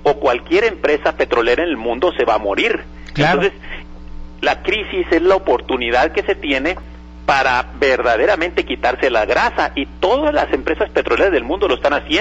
o cualquier empresa petrolera en el mundo se va a morir. Entonces, la crisis es la oportunidad que se tiene para verdaderamente quitarse la grasa y todas las empresas petroleras del mundo lo están